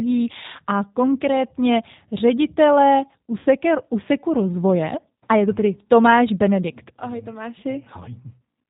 a konkrétně ředitele úseku, rozvoje. A je to tedy Tomáš Benedikt. Ahoj Tomáši. Ahoj.